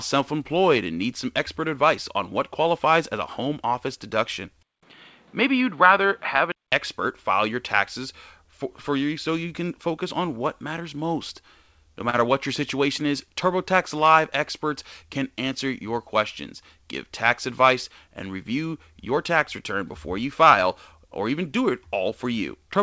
self employed and need some expert advice on what qualifies as a home office deduction. Maybe you'd rather have an expert file your taxes for, for you so you can focus on what matters most. No matter what your situation is, TurboTax Live experts can answer your questions, give tax advice, and review your tax return before you file or even do it all for you.